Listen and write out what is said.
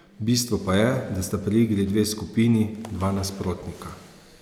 Bistvo pa je, da sta pri igri dve skupini, dva nasprotnika.